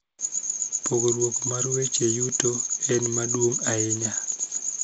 Pogruok mar weche yuto en maduong' ahinya.